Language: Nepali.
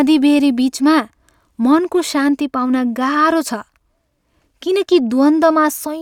बिचमा मनको शान्ति पाउन गाह्रो छ, किनकि द्वन्द्वमा